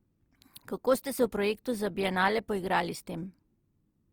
Kako ste se v projektu za bienale poigrali s tem?